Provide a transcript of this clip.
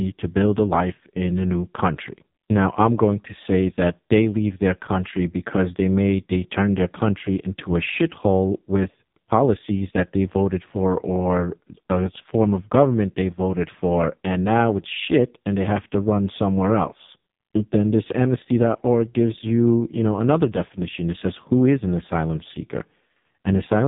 to build a life in a new country. Now, I'm going to say that they leave their country because they made, they turned their country into a shithole with policies that they voted for or a form of government they voted for. And now it's shit and they have to run somewhere else. Then this amnesty.org gives you, you know, another definition. It says, who is an asylum seeker? An asylum